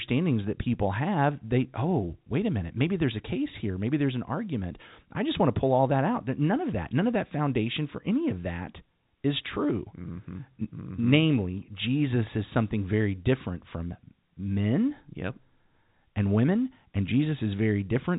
misunderstandings that people have, they oh, wait a minute, maybe there's a case here, maybe there's an argument. I just want to pull all that out. None of that, none of that foundation for any of that is true. Mm-hmm. Mm-hmm. Namely, Jesus is something very different from men. Yep. And women, and Jesus is very different